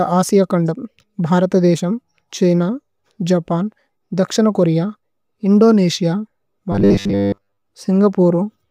അസിഅ കന്ദമ്। ഭ്ഹരത ദേശമ്, ഛ്ഹിന, ജപന്, ദക്ശിന കോരേഅ। Indonesia, Malaysia, Singapore,